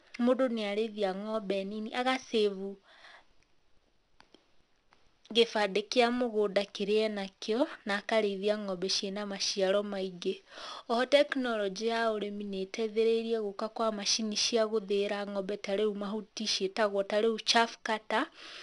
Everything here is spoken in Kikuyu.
mũndũ nĩ arĩthĩa ngombe nĩnĩ aga[save] gĩbandĩ gĩa mũgũnda kĩrĩa enakĩo na akarĩithia ngombe cina macĩaro maingĩ. Oho tekinoronjĩ ya ũrĩmi nĩ ĩteithereĩre gũka kwa macĩnĩ cia gũthĩira ngombe ta rĩũ mahũtĩ cietagwo ta rĩũ [chaff cutter]